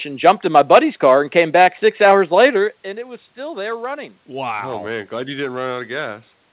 jumped in my buddy's car, and came back six hours later, and it was still there running. Wow. Oh, man. Glad you didn't run out of gas.